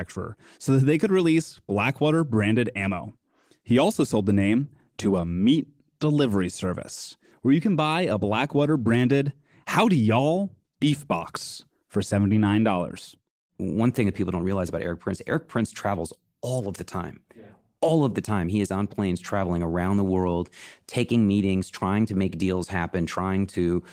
so that they could release Blackwater branded ammo. He also sold the name to a meat delivery service where you can buy a Blackwater branded Howdy Y'all beef box for $79. One thing that people don't realize about Erik Prince, Erik Prince travels all of the time all of the time. He is on planes traveling around the world, taking meetings, trying to make deals happen, trying to